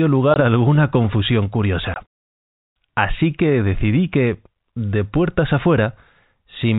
lugar a alguna confusión curiosa. Así que decidí que, de puertas afuera, si